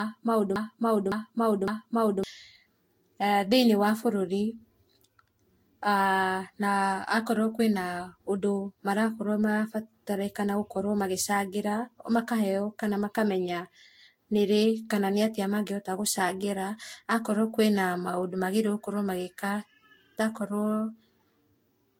thĩiniĩ wa bũrũri na akorwo kwĩna ũndũ marakorwo marabatarĩkana gũkorwo magĩcangĩra makaheo kana makamenya nĩ rĩ kana nĩatĩa mangĩhota gũcangĩra , akorwo kwĩna maũndũ magĩrĩirwo magĩka akorwo